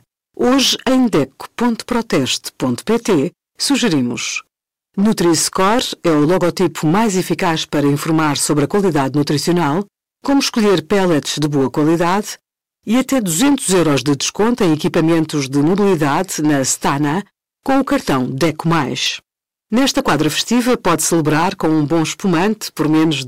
Hoje, em DECO.proteste.pt, sugerimos NutriScore é o logotipo mais eficaz para informar sobre a qualidade nutricional, como escolher pellets de boa qualidade e até 200 euros de desconto em equipamentos de mobilidade na Stana com o cartão DECO+. Nesta quadra festiva, pode celebrar com um bom espumante por menos